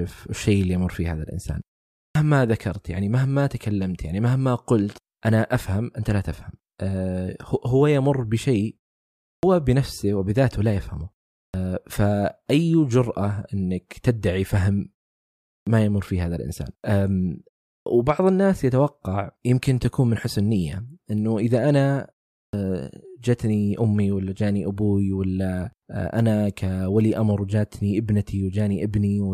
الشيء اللي يمر فيه هذا الانسان مهما ذكرت يعني مهما تكلمت يعني مهما قلت انا افهم انت لا تفهم آه، هو يمر بشيء هو بنفسه وبذاته لا يفهمه آه، فاي جراه انك تدعي فهم ما يمر فيه هذا الانسان وبعض الناس يتوقع يمكن تكون من حسن نيه انه اذا انا آه، جتني امي ولا جاني ابوي ولا آه، انا كولي امر جاتني ابنتي وجاني ابني ولا